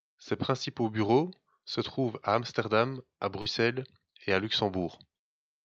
Ses principaux bureaux se trouvent à Amsterdam, à Bruxelles et à Luxembourg.